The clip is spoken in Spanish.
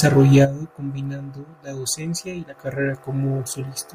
desarrollado combinando la docencia y la carrera como solista.